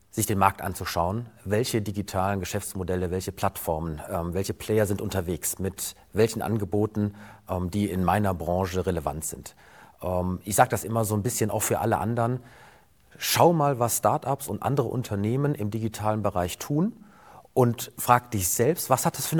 sich den Markt anzuschauen. Welche digitalen Geschäftsmodelle, welche Plattformen, ähm, welche Player sind unterwegs, mit welchen Angeboten, ähm, die in meiner Branche relevant sind. Ähm, ich sage das immer so ein bisschen auch für alle anderen. Schau mal, was Startups und andere Unternehmen im digitalen Bereich tun und frag dich selbst, was hat das für